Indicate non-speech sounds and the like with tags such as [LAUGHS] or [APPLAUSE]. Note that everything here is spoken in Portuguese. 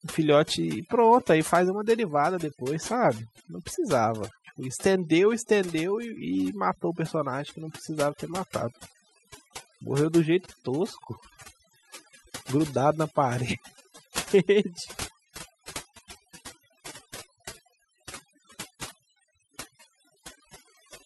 o filhote e pronto, aí faz uma derivada depois, sabe? Não precisava. Tipo, estendeu, estendeu e, e matou o personagem que não precisava ter matado. Morreu do jeito tosco, [LAUGHS] grudado na parede. [LAUGHS]